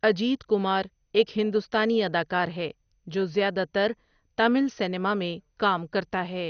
اجیت کمار ایک ہندوستانی اداکار ہے جو زیادہ تر تامل سنیما میں کام کرتا ہے۔